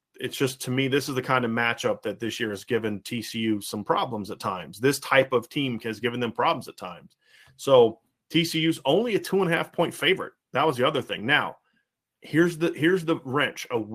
it's just to me, this is the kind of matchup that this year has given TCU some problems at times. This type of team has given them problems at times. So TCU's only a two and a half point favorite. That was the other thing. Now, here's the here's the wrench. A